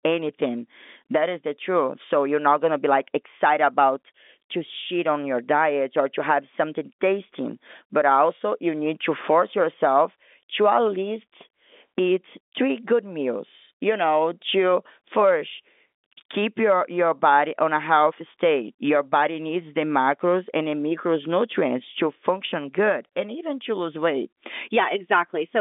anything. That is the truth. So you're not gonna be like excited about to shit on your diet or to have something tasting. But also, you need to force yourself to at least eat three good meals. You know, to first keep your, your body on a health state. Your body needs the macros and the nutrients to function good and even to lose weight. Yeah, exactly. So